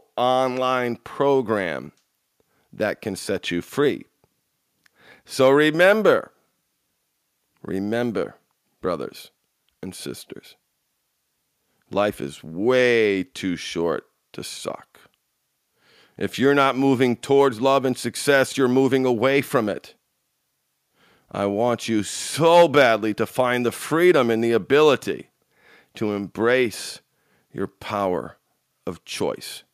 online program that can set you free. So remember, remember, brothers and sisters. Life is way too short to suck. If you're not moving towards love and success, you're moving away from it. I want you so badly to find the freedom and the ability to embrace your power of choice.